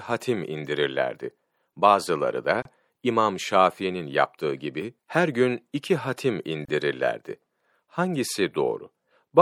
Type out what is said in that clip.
hatim indirirlerdi. Bazıları da İmam Şafii'nin yaptığı gibi her gün iki hatim indirirlerdi. Hangisi doğru?